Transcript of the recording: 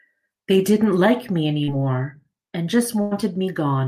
They didn't like me any more and just wanted me gone.